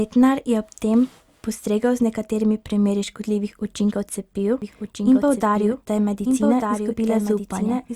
Pretnar je ob tem postregel z nekaterimi primeri škodljivih učinkov cepiv in poudaril, da je medicina izgubila zaupanje,